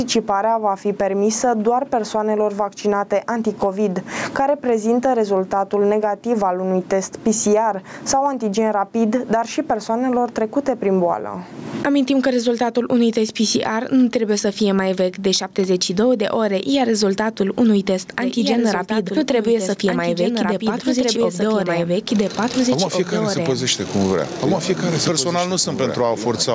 participarea va fi permisă doar persoanelor vaccinate anticovid, care prezintă rezultatul negativ al unui test PCR sau antigen rapid, dar și persoanelor trecute prin boală. Amintim că rezultatul unui test PCR nu trebuie să fie mai vechi de 72 de ore, iar rezultatul unui test antigen rapid nu trebuie să fie mai vechi de 48 de ore. Acum fiecare se păzește cum vrea. Personal nu sunt pentru a forța